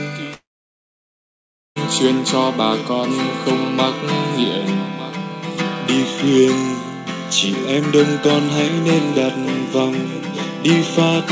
truyền cho bà con không mắc nghiện đi khuyên chị em đông con hãy nên đặt vòng đi phát